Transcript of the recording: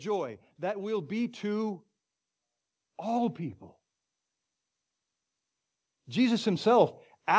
joy that will be to all people. Jesus himself,